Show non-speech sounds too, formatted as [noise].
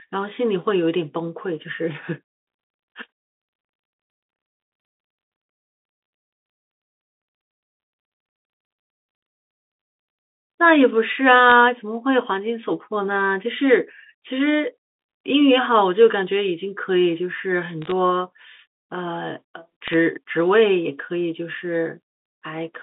然后心里会有一点崩溃，就是 [laughs] 那也不是啊，怎么会环境所迫呢？就是其实英语好，我就感觉已经可以，就是很多呃呃职职位也可以，就是还